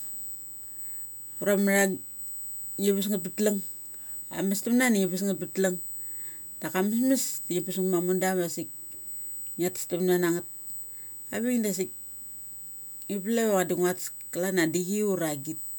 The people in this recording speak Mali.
Ura mathang. ngi vas ngeth pa thalung. Am mestum na da ngi vas ngeth pa tlung. Daka mesmes da ngi pes ngeth ma ka mudam vasik ngia testam na na ngeth. Avik dasik ngi plek ia vadi ngua tes klan ia chichi ura git.